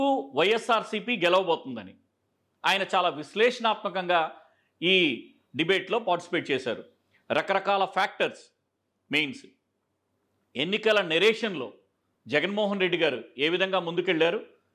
వైఎస్ఆర్సీపీ గెలవబోతుందని ఆయన చాలా విశ్లేషణాత్మకంగా ఈ డిబేట్లో పార్టిసిపేట్ చేశారు రకరకాల ఫ్యాక్టర్స్ మెయిన్స్ ఎన్నికల నెరేషన్లో జగన్మోహన్ రెడ్డి గారు ఏ విధంగా ముందుకెళ్లారు